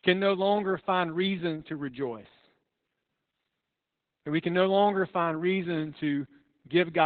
can no longer find reason to rejoice. that we can no longer find reason to give